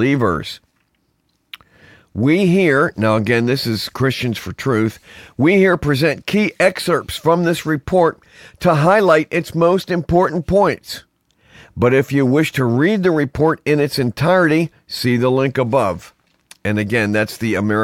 believers. We here, now again, this is Christians for Truth. We here present key excerpts from this report to highlight its most important points. But if you wish to read the report in its entirety, see the link above. And again, that's the America